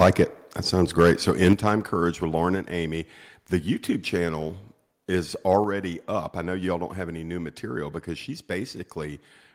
Like it. That sounds great. So, End Time Courage with Lauren and Amy. The YouTube channel is already up. I know y'all don't have any new material because she's basically